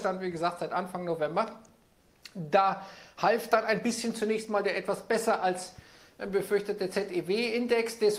Stand, wie gesagt, seit Anfang November. Da half dann ein bisschen zunächst mal der etwas besser als äh, befürchtete ZEW-Index, der so